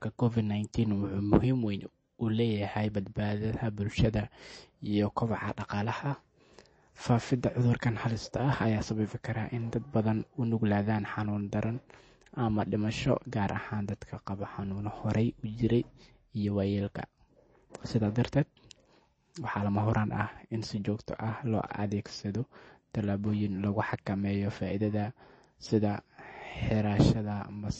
COVID-19 wuxuu muhiim weyn u leeyahay badbaadada bulshada iyo kobaca dhaqaalaha. Faafidda cudurkan halista ah ayaa sababi karta in dad badan u nuglaadaan xanuun daran ama dhimasho, gaar ahaan dadka qaba xanuunno horay u jiray iyo waayeelka. Sidaas darteed, waxaa lama huraan ah in si joogto ah loo adeegsado tallaabooyin lagu xakameynayo faafidda sida xirashada